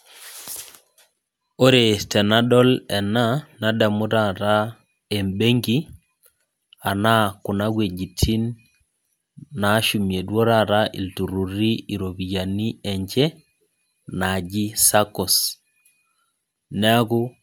Ore tenadol ena, nadamu taata ebenki, anaa kuna wuejiting nashumie duo taata ilturrurri iropiyiani enche, naaji SACCOs. Neeku